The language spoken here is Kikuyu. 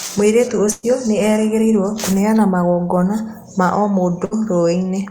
Mũirĩtu ũcio nĩerĩgĩrĩirwo kũneana magongona ma omũndũrũĩ-inĩ.